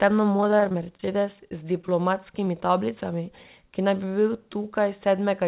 temno moder mercedes z diplomatskimi tablicami, ki naj bi bil tukaj sedmega